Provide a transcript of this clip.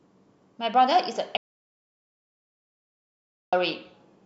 my brother is the worried